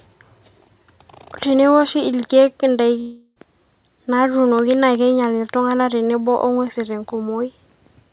tenewoshi ilkiek indaiki naatunoki naa keinyal iltungana tenebo o nguesi tenkumoi